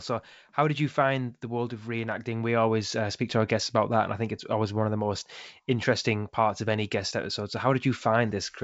So, how did you find the world of reenacting? We always uh, speak to our guests about that, and I think it's always one of the most interesting parts of any guest episode. So, how did you find this